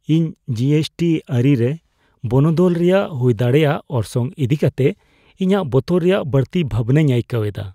ᱤᱧ ᱡᱤᱹ ᱮᱥᱹᱴᱤ ᱟᱹᱨᱤ ᱨᱮ ᱵᱚᱱᱚᱫᱚᱞ ᱨᱮᱭᱟᱜ ᱦᱩᱭ ᱫᱟᱲᱮᱭᱟᱜ ᱚᱨᱥᱚᱝ ᱤᱫᱤ ᱠᱟᱛᱮ ᱤᱧᱟᱹᱜ ᱵᱚᱛᱚᱨ ᱨᱮᱭᱟᱜ ᱵᱟᱹᱲᱛᱤ ᱵᱷᱟᱵᱱᱟᱧ ᱟᱹᱭᱠᱟᱹᱣ ᱮᱫᱟ ᱾